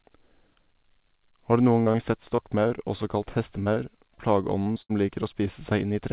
Har du noen gang sett stokkmaur, også kalt hestemaur, plageånden som liker å spise seg inn i